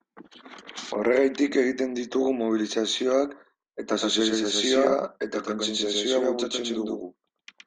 Horregatik egiten ditugu mobilizazioak, eta sozializazioa eta kontzientziazioa bultzatzen dugu.